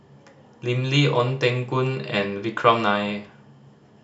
Lim Lee Ong Teng Koon and Vikram Nair